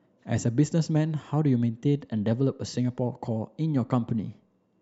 as a businessman how do you maintained and develop a Singapore core in your company